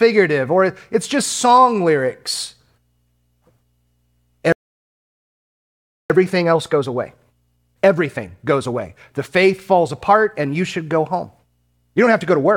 figurative, or it's just song lyrics, everything else goes away. Everything goes away. The faith falls apart, and you should go home. You don't have to go to